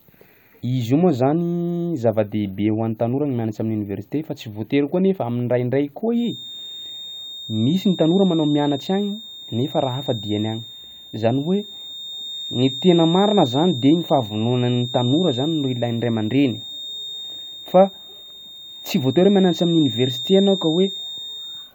Izy io moa zany zava-dehibe ho an'ny tanora gny mianatra amin'ny oniversite fa tsy voatery koa nefa am'ndraindray koa i misy ny tanora manao mianatsy agny nefa raha hafa diany agny, zany hoe ny tena marina zany de ny fahavononan'ny tanora zany no ilain'ny ray aman-dreny, fa tsy voatery hoe mianatsy amin'ny oniversite anao ka hoe